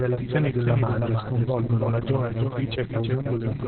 Le rivelazioni della madre sconvolgono la giovane autrice causandole